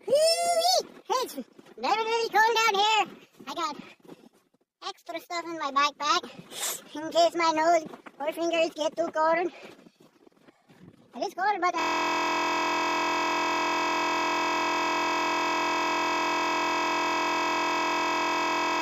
It's very, very cold down here. I got extra stuff in my backpack in case my nose or fingers get too cold. It is cold, but